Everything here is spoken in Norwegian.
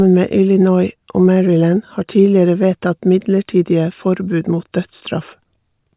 med Illinois og Maryland, har tidligere vedtatt midlertidige forbud mot dødsstraff.